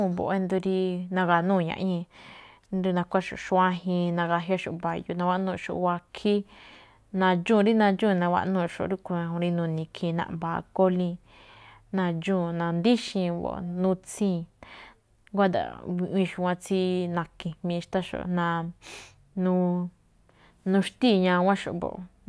mbo̱ꞌ ído̱ rí na̱ga̱núu̱ ña̱ꞌñíi̱. Ído̱ ri nakuáxo̱ꞌ xuajen, nagajiáxo̱ꞌ mba̱yo̱ꞌ, naguáꞌnuu̱ꞌxo̱ꞌ wakhíí. Nadxúu̱n, rí nadxúu̱n, nawaꞌnúu̱ꞌxo̱ꞌ rúꞌkhue̱n ñajuun rí nuni̱i̱ ikhii̱n rí naꞌmba̱a̱n kólii̱n. Nadxúu̱n na̱díxi̱i̱n mbo̱ꞌ, nutsíi̱n. Guáꞌda̱ꞌ iꞌwíin xu̱wán tsí naki̱jmii xtáxo̱ꞌ nuxtíi̱ ñawánxo̱ꞌ mboꞌ,